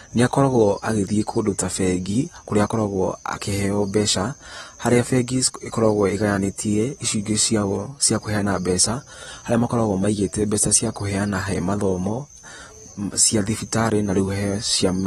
nĩ akoragwo agĩthiĩ kũndũ ta bengi, kũrĩa akoragwo akĩheo mbeca, harĩa bengi ĩkoragwo ĩgayanĩtie icunjĩ cia kũheana mbeca harĩa makoragwo maigĩte mbeca cikũheana he mathomo, cia thibitarĩ na rĩu he cia